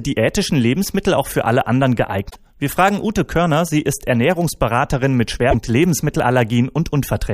diätischen Lebensmittel auch für alle anderen geeignet? Wir fragen Ute Körner, sie ist Ernährungsberaterin mit Schwerpunkt Lebensmittelallergien und